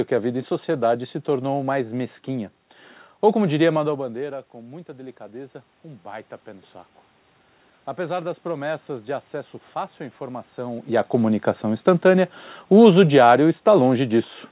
que a vida em sociedade se tornou mais mesquinha. Ou, como diria Manuel Bandeira, com muita delicadeza, um baita pé no saco. Apesar das promessas de acesso fácil à informação e à comunicação instantânea, o uso diário está longe disso.